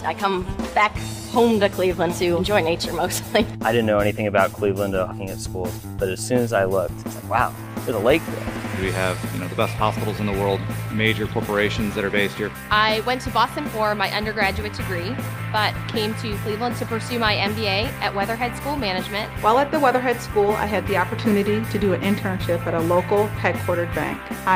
I come back home to Cleveland to enjoy nature mostly. I didn't know anything about Cleveland, Ohio looking at schools, but as soon as I looked, it's like, wow, there's a lake there. We have, you know, the best hospitals in the world, major corporations that are based here. I went to Boston for my undergraduate degree, but came to Cleveland to pursue my MBA at Weatherhead School Management. While at the Weatherhead School, I had the opportunity to do an internship at a local headquartered bank. I